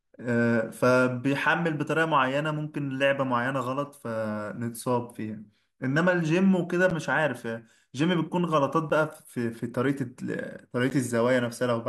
آه، فبيحمل بطريقة معينة ممكن لعبة معينة غلط فنتصاب فيها انما الجيم وكده مش عارف آه، الجيم بتكون غلطات بقى في في طريقة ال- طريقة الزوايا نفسها لو